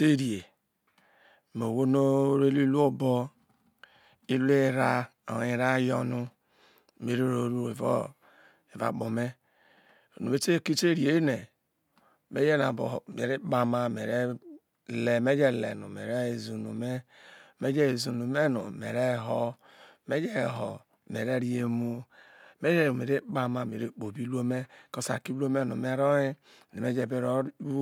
te rie mei owho no ore lu iruo obo iruo era o era yọ no no mere ro ru evao akpo me, no oke te rie ene me je na bo mere kpama mere le me je le no mere woze uno me me je woze unu me no mere ho me je ho mere re emu me je re emu no mere kpama mere kpobi iruo me because ako, iruo no mere ye no me be ro wo